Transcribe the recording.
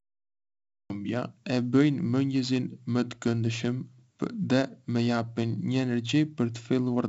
ëmbla e bëjnë mëngjesin më të këndshëm dhe më japin një energji për të filluar